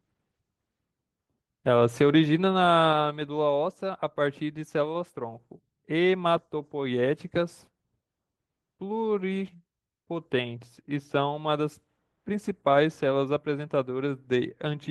Ela se origina na medula óssea a partir de células-tronco. Hematopoiéticas pluripotentes e são uma das principais células apresentadoras de